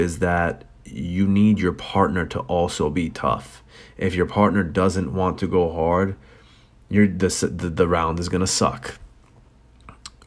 is that you need your partner to also be tough. If your partner doesn't want to go hard, you're this the, the round is gonna suck.